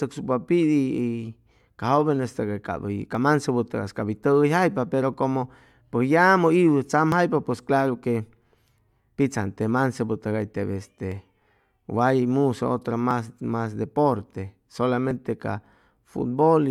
pit y y ca jovenes tʉgay cap hʉy ca mansebutʉgas cap hʉy tʉgʉyjaypa pero como pues yamʉ iwʉ hʉy tzamjaypa que pitzaŋ mansebu tʉgay tep este way musʉ otro mas mas deporte solamente ca futbol